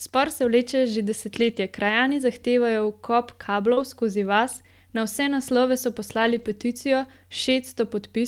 Spor se vleče že desetletje, krajani zahtevajo vkop kablov skozi vas, na vse naslove so poslali peticijo s šeststo podpisi,